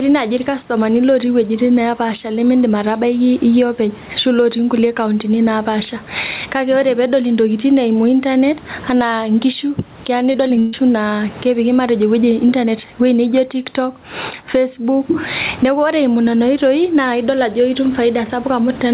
ketii naaji irkastomani ootii wuejitin neepasha ashuu lootii ncountini naapaasha kake tenintumia internet apik inkishu eimu TikTok Facebook ore eimu nena oitoi naa itumia faida sapuk amuu tenaa